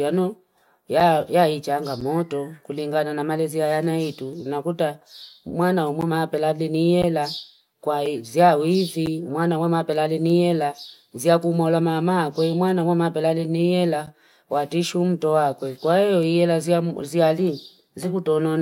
yano, ya itianga moto. Kulingana na malezi yana itu, nakuta Umuana umuma pelali ni yela. Kwa zia wifi, umuana umuma pelali ni yela. Zia kumula mama kwe, umuana umuma pelali ni yela. Watishu mtoha kwe. Kwa hiyo hii yela zia li, zikutoononela